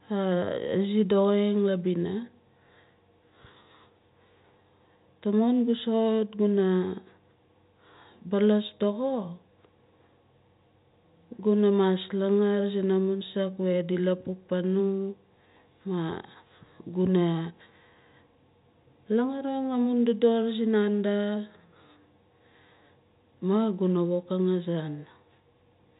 aizing doxo labina tamon gu soxot guna balaas doxo guna mas langaar pana amun saak di lapuk panu maah guna langaaring amun dodor sinanda maah guna wokang azaan